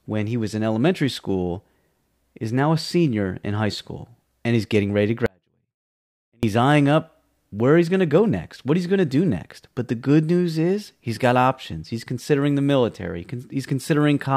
when he was in elementary school is now a senior in high school and he's getting ready to he's eyeing up where he's going to go next, what he's going to do next. But the good news is he's got options. He's considering the military, he's considering